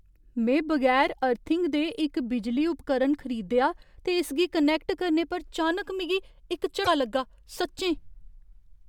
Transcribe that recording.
में बगैर अर्थिंग दे इक बिजली उपकरण खरीदेआ ते इसगी कनैक्ट करने पर चानक मिगी इक झटका लग्गा, सच्चें।